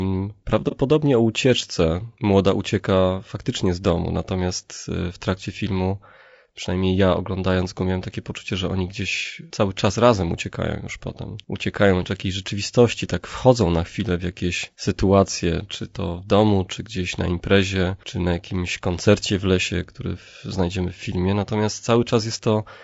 Film prawdopodobnie o ucieczce. Młoda ucieka faktycznie z domu, natomiast y, w trakcie filmu Przynajmniej ja oglądając go miałem takie poczucie, że oni gdzieś cały czas razem uciekają już potem. Uciekają z jakiejś rzeczywistości, tak wchodzą na chwilę w jakieś sytuacje, czy to w domu, czy gdzieś na imprezie, czy na jakimś koncercie w lesie, który znajdziemy w filmie. Natomiast cały czas jest to